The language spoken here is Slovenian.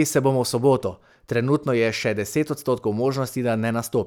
se bomo v soboto, trenutno je še deset odstotkov možnosti, da ne nastopi.